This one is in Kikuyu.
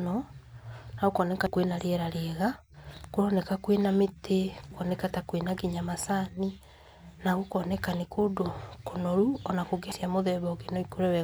na gũkoneka kwĩ na rĩera rĩega. Kũroneka kwĩ na mĩtĩ, gũkoneka ta kwĩ nginya macani, na gũkoneka nĩ kũndũ kũnoru, o na gũkĩhandwo cia mũthemba ũngĩ no ikũre wega